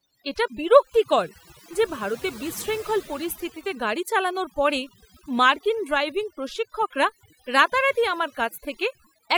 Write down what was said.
এটা বিরক্তিকর যে ভারতে বিশৃঙ্খল পরিস্থিতিতে গাড়ি চালানোর পরে মার্কিন ড্রাইভিং প্রশিক্ষকরা রাতারাতি আমার কাছ থেকে